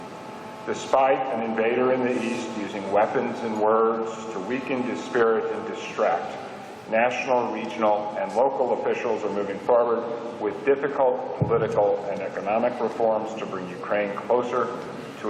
Despite an invader in the east using weapons and words to weaken, dispirit, and national, regional, and local officials are moving forward with difficult political and economic reforms to bring Ukraine closer to